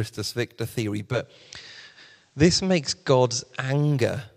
Christus Victor theory, but this makes God's anger